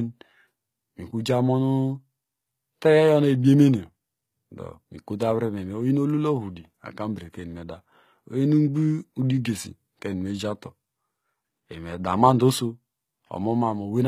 mikru jamon teyo nu ebiemenyo mekotu imuavreme oyin ololoru udi akambereka enimeda oyin oyin udigesi ka enimeda mando oso omonmanu